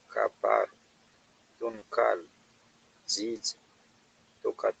kabaro, tononkalo, jijy, tôkatôka,